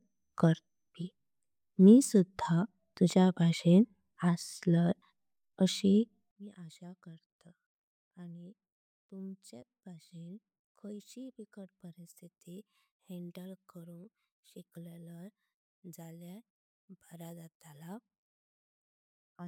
करपी मी सुधा। तुज्या भाषिन आसलय आणि तुमच्यत। भाषिन खयचिय बिकट परिस्थीती। हैंडल करुन शिकालालय जल्या बरा जातला